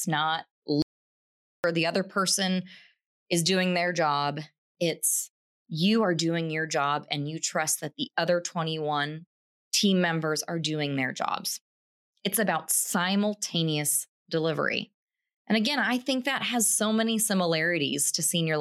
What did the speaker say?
not looking sure the other person is doing their job. It's you are doing your job and you trust that the other 21 team members are doing their jobs. It's about simultaneous delivery. And again, I think that has so many similarities to senior